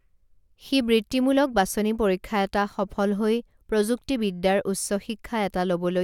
সি বৃত্তিমুলক বাচনি পৰীক্ষা এটা সফল হৈ প্ৰযুক্তিবিদ্যাৰ উচ্চশিক্ষা এটা লবলৈ